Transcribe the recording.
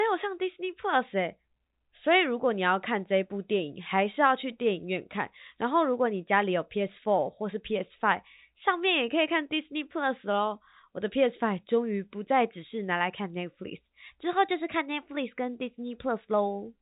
有上 Disney Plus 诶所以，如果你要看这部电影，还是要去电影院看。然后，如果你家里有 PS4 或是 PS5，上面也可以看 Disney Plus 咯。我的 PS5 终于不再只是拿来看 Netflix，之后就是看 Netflix 跟 Disney Plus 咯。